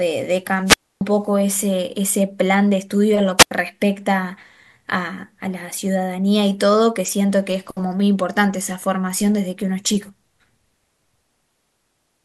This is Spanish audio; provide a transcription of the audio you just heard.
de, de cambiar poco ese, ese plan de estudio en lo respecta a, a la ciudadanía y todo, que siento que es como muy importante esa formación desde que uno es chico.